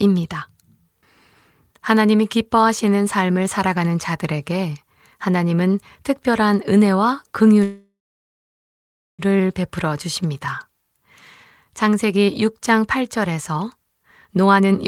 하나님이 기뻐하시는 삶을 살아가는 자들에게 하나님은 특별한 은혜와 긍휼을 베풀어 주십니다. 창세기 6장 8절에서 노아는